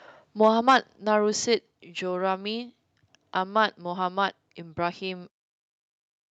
Mohammad Nurrasyid Juraimi Ahmad Mohamed Ibrahim and Violet Oon